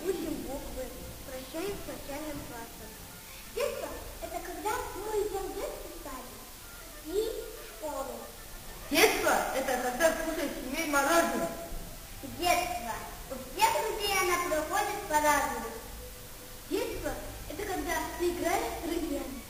учим буквы, прощаем с начальным классом. Детство – это когда мы идем в детский садик и в школу. Детство – это когда кушаешь семей мороженое. Детство. У всех людей она проходит по-разному ты играешь с друзьями.